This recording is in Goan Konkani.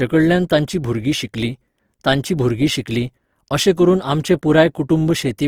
कडल्यान तांचीं भुरगीं शिकलीं, तांचीं भुरगीं शिकलीं, अशें करून आमचें पुराय कुटूंब शेती